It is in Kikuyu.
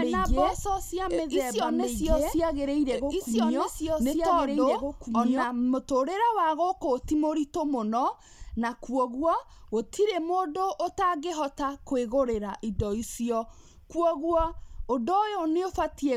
na mboco cia mĩthemba mĩngĩ icio nicio cĩagĩrĩirwo gũkumio nĩtondũ ona mũtũrĩre wa gũkũ ti mũritũ mũno na kwa ũguo gũtirĩ mũndũ ũtangĩhota kwĩgũrĩra indo icio kwa ũgũo ũnd ũyũ nĩũbatie